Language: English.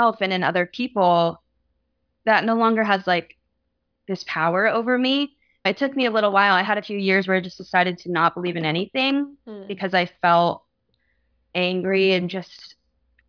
and in other people, that no longer has like this power over me. It took me a little while. I had a few years where I just decided to not believe in anything mm. because I felt angry and just